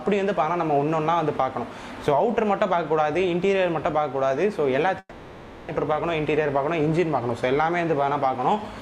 அப்படி வந்து பார்த்தோன்னா நம்ம ஒன்று ஒன்றா வந்து பார்க்கணும் ஸோ அவுட்டர் மட்டும் பார்க்கக்கூடாது இன்டீரியர் மட்டும் பார்க்கக்கூடாது ஸோ எல்லாத்தையுமே அவுட்டர் பார்க்கணும் இன்டீரியர் பார்க்கணும் இன்ஜின் பார்க்கணும் ஸோ எல்லாமே வந்து பார்த்தோன்னா பார்க்கணும்